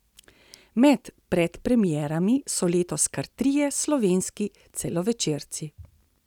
Med predpremierami so letos kar trije slovenski celovečerci.